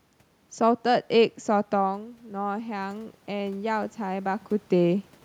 Salted Egg Sotong Ngoh Hiang and Yao Cai Bak Kut Teh